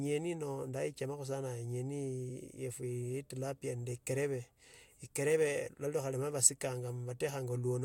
enyeni no ndaichamakho sana engeni yefweee yatilapia nende kerebe. Ekerebe lolo khalibabasikanga batekhanga lwo